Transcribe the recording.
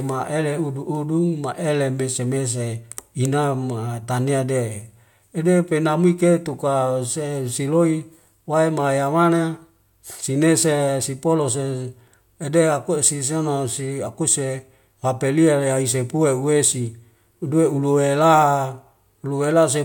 ma ele udu udung ma ele meze meze ina ma'a tania de ebew kena mike tuka se siloi wae mayamana senese e sipolese edea akua isiseonose akuse hapelia yay sepue uwesi hudea ulua ela lua ela